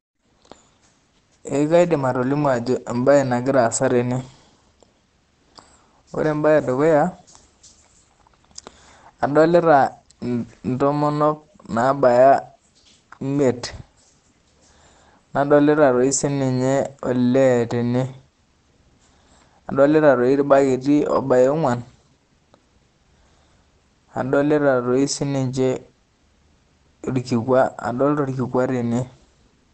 Eeh kaidim atolimu ajo embaye nagiraasa tene. Ore embaye edukuya adolita [mh] intomonok naabaya imiet, nadolita toi sininye olee tene. Adolita toi ilbaketi oobaya ong'uan, adolita toi sininche ilkikwa, adolita olkikwa tene.